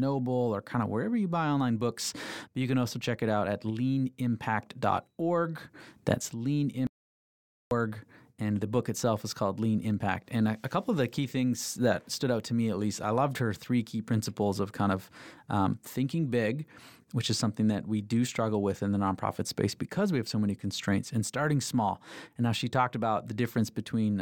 Noble or kind of wherever you buy online books. But you can also check it out at leanimpact.org. That's leanimpact.org and the book itself is called Lean Impact. And a, a, couple of the key things that stood out to me, at least, I loved her three key principles of kind of um, thinking big, which is something that we do struggle with in the nonprofit space because we have so many constraints, and starting small. And now she talked about the difference between